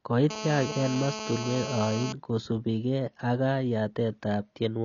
Koityak eng mastunwek ain kosubeki aka yatetab tienwogik